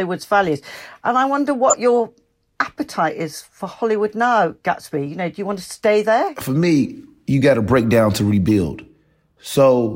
values. And I wonder what your appetite is for Hollywood now, Gatsby. You know, do you want to stay there? For me, you got to break down to rebuild. So,